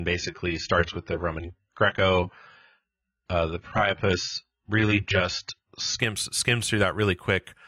basically starts with the Roman Greco uh, the priapus really just skims skims through that really quick.